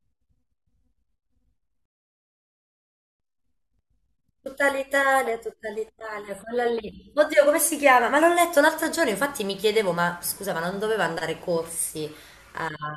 Tutta l'Italia, tutta l'Italia, quella lì. Oddio, come si chiama? Ma l'ho letto l'altro giorno, infatti mi chiedevo, ma scusa, ma non doveva andare corsi a...